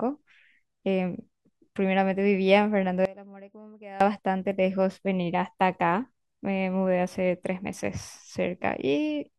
em, primeramente vivía en Fernando de la Mora y como me quedaba bastante lejos venir hasta acá, me mudé hace tres meses cerca y